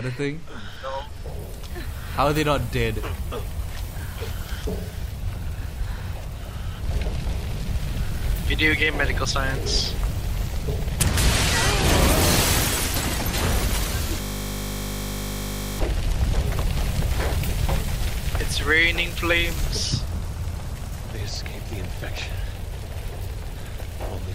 a thing? No. How are they not dead? Video game medical science. It's raining flames. They escaped the infection only